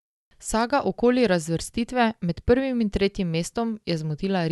Saga okoli razvrstitve med prvim in tretjim mestom je zmotila